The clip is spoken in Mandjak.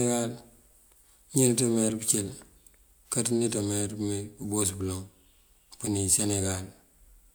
senegal, njí mosariliţ pëcëli. Njí káţa mee mëboos mëloŋ upëni senegal.